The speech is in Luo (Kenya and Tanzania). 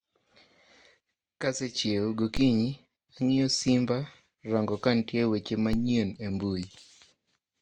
Ka asechiew gokinyi, ang'iyo simba rango ka nitie weche manyien e mbui